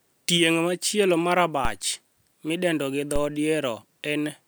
Tieng' machielo mar abach, midendo gi dhoo odiero, en